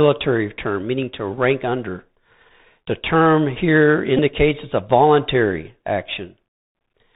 military term, meaning to rank under. The term here indicates it's a voluntary action.